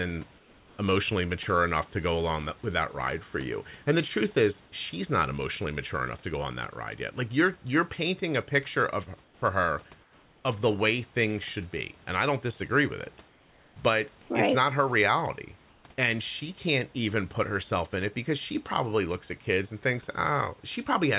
emotionally mature enough to go along that, with that ride for you. And the truth is, she's not emotionally mature enough to go on that ride yet. Like you're you're painting a picture of for her of the way things should be, and I don't disagree with it, but right. it's not her reality. And she can't even put herself in it because she probably looks at kids and thinks, oh, she probably has